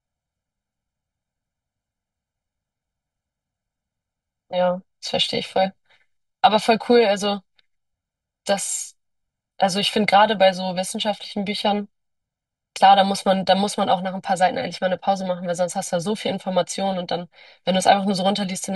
ja, das verstehe ich voll. Aber voll cool, also das, also ich finde gerade bei so wissenschaftlichen Büchern Klar, da muss man, da muss man auch nach ein paar Seiten eigentlich mal eine Pause machen, weil sonst hast du ja so viel Information und dann, wenn du es einfach nur so runterliest, dann